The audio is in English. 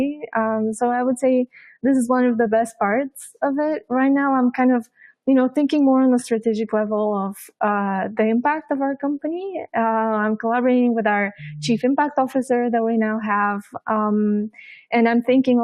Um, so I would say this is one of the best parts of it. Right now, I'm kind of you know, thinking more on the strategic level of uh, the impact of our company. Uh, I'm collaborating with our chief impact officer that we now have. Um, and I'm thinking